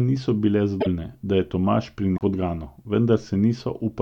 niso bile zadovoljne, da je Tomaž prinesel podgano, vendar se niso